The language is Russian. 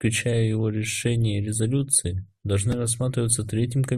включая его решения и резолюции, должны рассматриваться Третьим